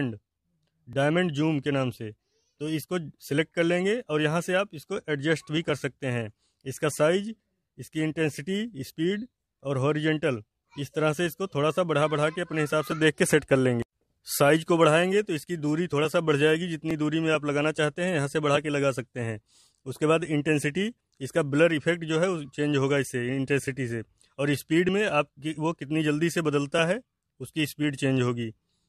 diamond zoom के नाम से तो इसको सिलेक्ट कर लेंगे और यहाँ से आप इसको एडजस्ट भी कर सकते हैं इसका साइज इसकी इंटेंसिटी स्पीड और हॉरिजेंटल इस तरह से इसको थोड़ा सा बढ़ा बढ़ा के अपने हिसाब से देख के सेट कर लेंगे साइज को बढ़ाएंगे तो इसकी दूरी थोड़ा सा बढ़ जाएगी जितनी दूरी में आप लगाना चाहते हैं यहाँ से बढ़ा के लगा सकते हैं उसके बाद इंटेंसिटी इसका ब्लर इफेक्ट जो है चेंज होगा इससे इंटेंसिटी से और स्पीड में आप वो कितनी जल्दी से बदलता है उसकी स्पीड चेंज होगी